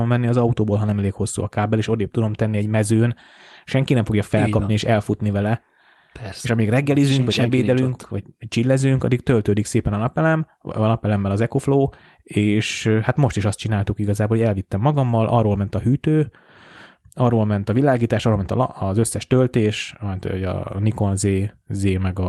venni az autóból, ha nem elég hosszú a kábel, és odébb tudom tenni egy mezőn, senki nem fogja felkapni és elfutni vele. Persze. És amíg reggelizünk, vagy ebédelünk, vagy csillezünk, addig töltődik szépen a napelem, a napelemmel az EcoFlow, és hát most is azt csináltuk igazából, hogy elvittem magammal, arról ment a hűtő, arról ment a világítás, arról ment az összes töltés, ment a Nikon Z, Z, meg a